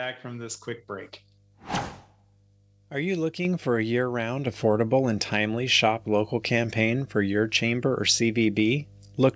back from this quick break. Are you looking for a year round, affordable, and timely shop local campaign for your chamber or CVB? Look no